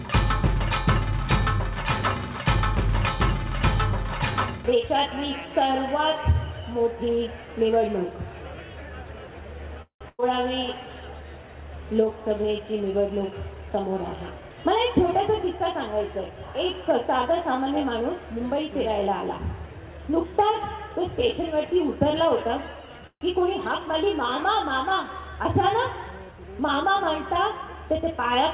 देशातली सर्वात मोठी निवडणूक सोळावी लोकसभेची निवडणूक समोर आहे मला एक छोटासा किस्सा सांगायचा एक साधा सामान्य माणूस मुंबई फिरायला आला नुकताच तो स्टेशनवरती उतरला होता की कोणी हाक मारली मामा मामा अचानक मामा मांडता त्याचे पाया